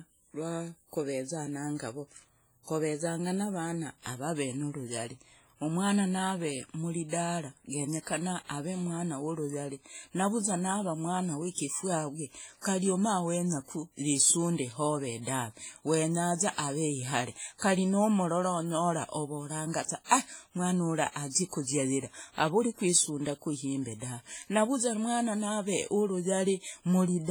urwakoveza nangavo kovezanga na vana vave nuruyari. Mwana nave muridara genyekana ave mwana wuruyari, navuza nava mwana wikifuawi kari umawenyaku yisunde hove dave, wenyaza ave ihare, kari numurora ovorangaza a mwana ura azie kuzia ora, avuri kwisundaku ahimbe dave. Navuza mwana nave wuruyari muridara